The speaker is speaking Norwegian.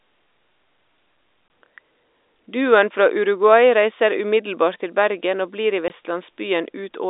Duoen fra Uruguay reiser umiddelbart til Bergen, og blir i vestlandsbyen ut